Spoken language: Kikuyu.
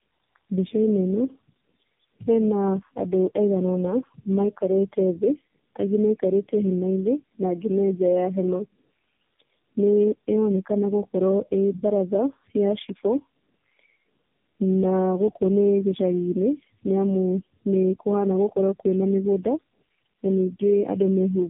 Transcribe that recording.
Mbica-inĩ ĩno, hena andũ aigana ũna maikarĩte thĩ, agĩ maikarĩte hema-inĩ na angĩ menja wa hema. Nĩ ĩronekana gũkorwo ĩ baratha ya cibũ, na gũkũ nĩ gĩcagi-inĩ, nĩamu nĩkũhana gũkorwo kwĩna mĩgũnda na ningĩ andũ